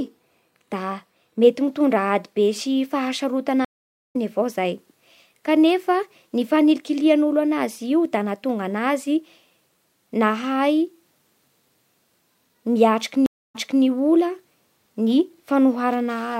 da mety mitondra ady be sy fahasarotana anaminy avao zay, kanefa ny fanilikilian'olo anazy io da nahatonga anzy nahay niatriky ny ola ny fanoharana